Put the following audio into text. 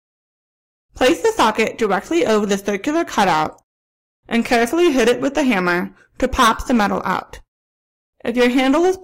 Place the socket directly over the circular cutout and carefully hit it with the hammer to pop the metal out. If your handle is